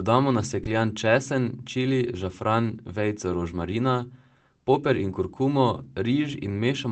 Dodamo nasekljan česen, čili, žafran, vejico rožmarina, poper in kurkumo, riž in mešamo